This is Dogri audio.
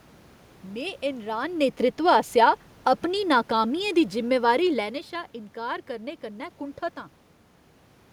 में एनरान नेतृत्व आसेआ अपनी नाकामियें दी जिम्मेवारी लैने शा इन्कार करने कन्नै कुंठत आं।